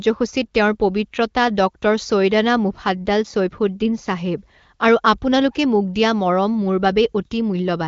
কাৰ্যসূচীত তেওঁৰ পবিত্ৰতা ডক্টৰ চৈয়দনা মুফাদ্দাল চৈফুদ্দিন চাহেব আৰু আপোনালোকে মোক দিয়া মৰম মোৰ বাবে অতি মূল্যৱান।